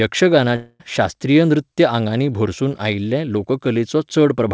यक्षगानाचेर शास्त्रीय नृत्य आंगांनी भरसून आयिल्ले लोककलेचो चड प्रभाव